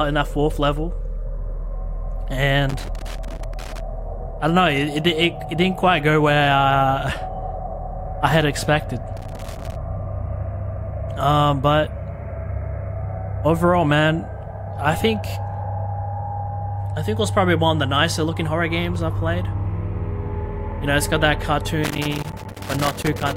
in that fourth level and I don't know, it, it, it, it didn't quite go where uh, I had expected. Um, but overall, man, I think I think it was probably one of the nicer looking horror games I've played. You know, it's got that cartoony, but not too